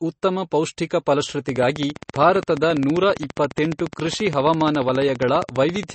ಉತ್ತಮ ಪೌಷ್ಟಿಕ ಫಲಶ್ರುತಿಗಾಗಿ ಭಾರತದ ನೂರ ಇಪ್ಪತ್ತೆಂಟು ಕೃಷಿ ಹವಾಮಾನ ವಲಯಗಳ ವೈವಿಧ್ಯಮಯ